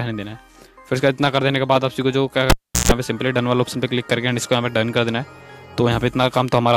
रहने देना है फिर उसका इतना कर देने के बाद आप सभी जो क्या यहाँ पे सिंपली डन वाले ऑप्शन पर क्लिक करके एंड इसको यहाँ पर डन कर देना है तो यहाँ पे इतना काम तो हमारा